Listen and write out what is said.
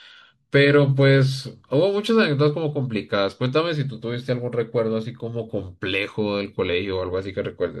Pero pues hubo muchas anécdotas como complicadas. Cuéntame si tú tuviste algún recuerdo así como complejo del colegio o algo así que recuerdes.